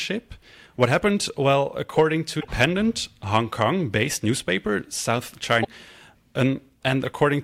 What happened? Well, according to independent Hong Kong-based newspaper South China and according